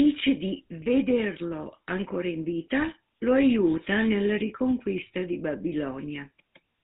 Felice di "vederlo" ancora in vita, lo aiuta nella riconquista di Babilonia.